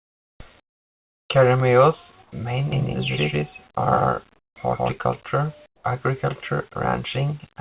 Keremeos' main industries are horticulture, agriculture, ranching,